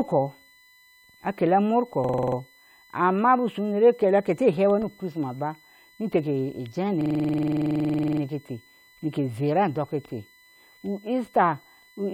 anukɔ akele amorkɔ amma bik shu unar abik ushu uner a kele keke ne hewe nu chrima bari inte keje aneke ete na ke zyare mobɔketee u easta u